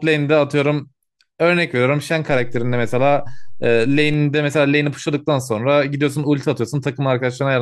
lane'de atıyorum örnek veriyorum Shen karakterinde mesela e, lane'de mesela lane'i pushladıktan sonra gidiyorsun ulti atıyorsun takım arkadaşlarına